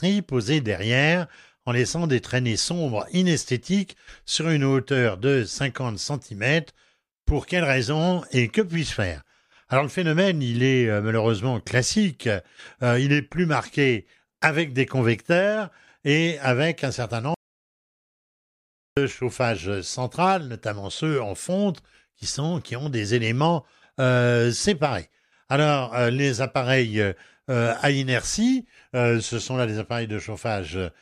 posée derrière en laissant des traînées sombres inesthétiques sur une hauteur de 50 cm pour quelles raisons et que puis-je faire Alors le phénomène, il est euh, malheureusement classique. Euh, il est plus marqué avec des convecteurs et avec un certain nombre de chauffage central, notamment ceux en fonte, qui, sont, qui ont des éléments euh, séparés. Alors, les appareils à inertie, ce sont là des appareils de chauffage